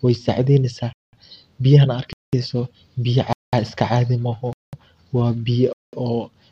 wey sacideyneysaa. biyahaan aa arkeysoo biyaa iskaa caadi mooho waa biyaa oo